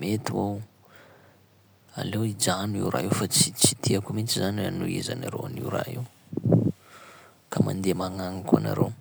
mety ho aho, aleo ijano io raha io fa tsy- tsy tiako mihitsy zany anohizanareo an'io raha io, ka mandeha magnagny koa nareo,